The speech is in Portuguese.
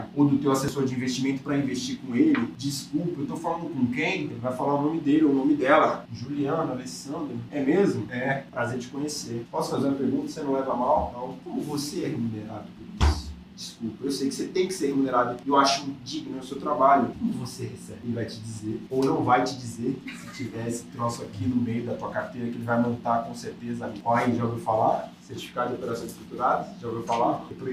ou do teu assessor de investimento para investir com ele, desculpa, eu estou falando com quem? Ele vai falar o nome dele ou o nome dela. Juliana, Alessandro. É mesmo? É, prazer te conhecer. Posso fazer uma pergunta? Você não leva mal? Então, Como você é remunerado por isso? desculpa, eu sei que você tem que ser remunerado, eu acho digno o seu trabalho. Como você recebe? Ele vai te dizer, ou não vai te dizer, se tiver esse troço aqui no meio da tua carteira, que ele vai montar com certeza. COIN, já ouviu falar? Certificado de operações estruturadas, já ouviu falar? É